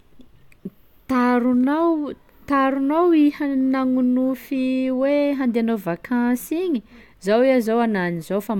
"Taronao taronao iha nagnonofy hoe handeha hanao vakansy igny? Zao iha zao anà an'izao fa